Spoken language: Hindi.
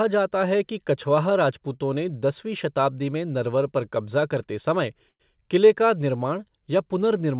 जाता है कि कछवाहा राजपूतों ने दसवीं शताब्दी में नरवर पर कब्ज़ा करते समय क़िले का निर्माण या पुनर्निर्माण